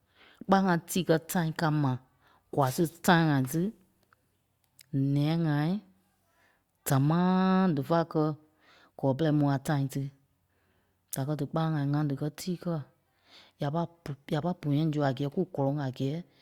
kpâlaŋ ŋá tii kɛ́ tãi káa mà, kwaa sí tãi ŋai tí nɛyâa ŋai dámaaa dífa kɛ̀ kɔlɔ pɛrɛi mu a tãi tí. Da kɛ́ dí kpâlaŋ ŋai ŋá díkɛ tíi kɛ, ya pâi bu- ya pâi bɔ̃yɛɛi zu a gɛ́ɛ kú gɔ́lɔŋ a gɛ́ɛ